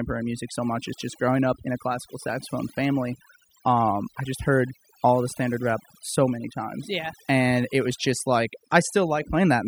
music so much is just growing up in a classical saxophone family. Um, I just heard all the standard rep so many times. Yeah. And it was just like I still like playing that and